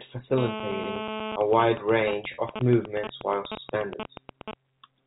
facilitating a wide range of movements while suspended.